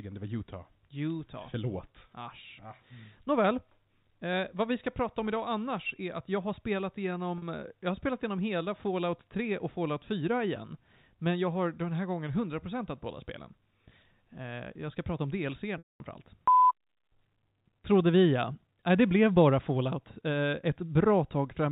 det var Utah. Utah. Förlåt. Asch. Ah. Mm. Nåväl. Eh, vad vi ska prata om idag annars är att jag har spelat igenom, eh, jag har spelat igenom hela Fallout 3 och Fallout 4 igen. Men jag har den här gången 100%at båda spelen. Eh, jag ska prata om DLC-erna framförallt. Trodde vi ja. Nej, det blev bara Fallout eh, ett bra tag